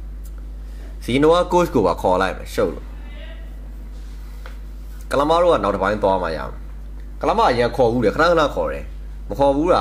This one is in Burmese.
စီနိုက coach ကိုပါခေါ်လိုက်မယ်ရှုပ်လို့ကလမားတို့ကနောက်တစ်ပိုင်းသွားမှရအောင်ကလမားအရင်ခေါ်ဘူးတယ်ခဏခဏခေါ်တယ်မခေါ်ဘူးတာ